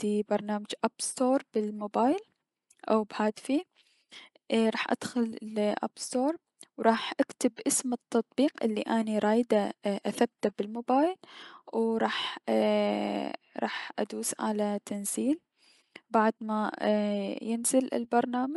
برنامج اب ستور بلموبايل او بهاتفي، اي- راح ادخل ل اب ستولر و راح اكتب اسم التطبيق الي اني رايدة انو اثبنه بالموبايل و راح ايي راح ادوس على تنزيل و بعد ما ينزل البرنامج